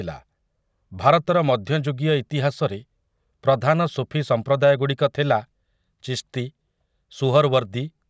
। ଭାରତର ମଧ୍ୟଯୁଗୀୟ ଇତିହାସରେ ପ୍ରଧାନ ସୁଫୀ ସଂପ୍ରଦାୟଗୁଡ଼ିକଥିଲା ଚିସ୍ତୀ, ସୁହର୍‌ୱର୍ଦୀ,